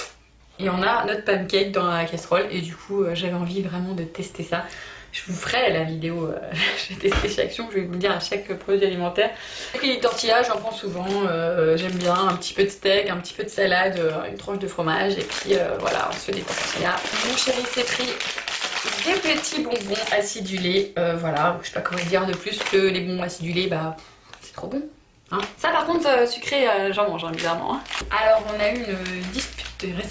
et on a notre pancake dans la casserole. Et du coup, euh, j'avais envie vraiment de tester ça. Je vous ferai la vidéo. j'ai testé chaque action, Je vais vous dire à chaque produit alimentaire. et les tortillas. J'en prends souvent. J'aime bien un petit peu de steak, un petit peu de salade, une tranche de fromage. Et puis, voilà, on se fait des tortillas. Mon chéri c'est pris des petits bonbons acidulés. Euh, voilà, je sais pas comment dire de plus que les bonbons acidulés, bah c'est trop bon. Hein. ça par contre euh, sucré, euh, j'en mange hein, bizarrement. Hein. Alors on a eu une dispute